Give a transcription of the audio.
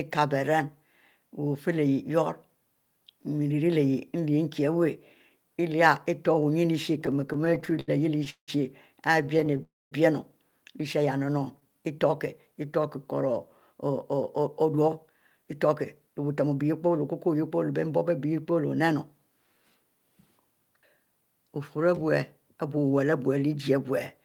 beren, lehfilyieh yu leh miel irie leh yuoo iyieh itue wuenne ishieh ari binubinu lyiehshieh iturkie iturkie o o oh iturkie lehbi tmu abieh bufurr abuieh abieleh ijie abie